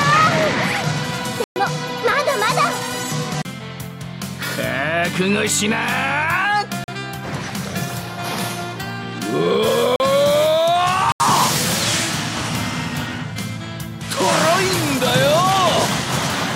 でもまだまだ覚悟しな